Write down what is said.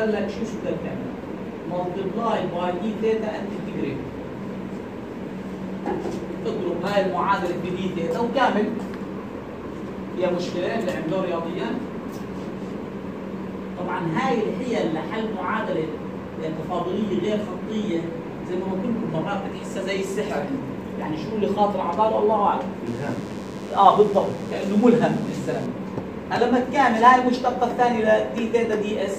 قال لك شو شو بدك تعمل؟ ملتبلاي باي دي ثيتا انت انتجريت اضرب هاي المعادله بدي ثيتا e وكامل يا مشكله اللي عملوه رياضيا طبعا هاي الحيل لحل معادله تفاضليه غير خطيه زي ما قلت لكم مرات بتحسها زي السحر يعني شو اللي خاطر على باله الله اعلم اه بالضبط كانه ملهم للزلمه هلا لما تكامل هاي المشتقة الثانية لدي ثيتا دي اس